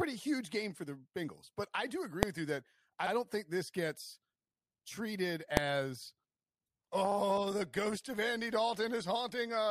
pretty huge game for the Bengals. But I do agree with you that I don't think this gets treated as, oh, the ghost of Andy Dalton is haunting